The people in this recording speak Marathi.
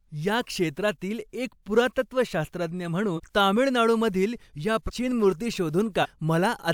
या क्षेत्रातील एक पुरातत्वशास्त्रज्ञ म्हणून, तामिळनाडूमधील या प्राचीन मूर्ती शोधून मला